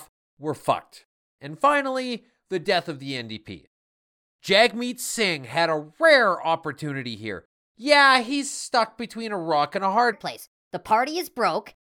we're fucked. And finally, the death of the NDP. Jagmeet Singh had a rare opportunity here yeah, he's stuck between a rock and a hard place. The party is broke